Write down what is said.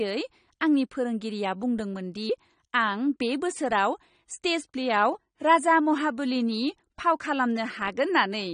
आइयै, आंनि फोरोंगिरिया बुंदोंमोन दि आं बे बोसोराव स्टेज प्लेआव राजा महाबलिनि फाव खालामनो हागोन होन्नानै।